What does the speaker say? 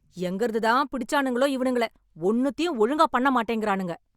எங்கிருந்து தான் பிடிச்சானுங்களோ இவனுங்கள. ஒன்னுத்தையும் ஒழுங்காப் பண்ண மாட்டேங்குறானுங்க.